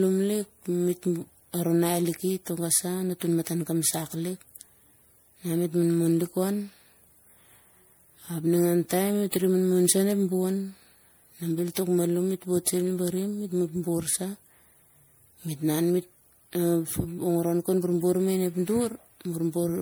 malum lik tonga sah an natun matan kamsak lik. Nah met munmun lik on. Ningan taem met re munmun sah ep bon. Na bel tok malum met wot met borbor sah, hongron kon borbor sah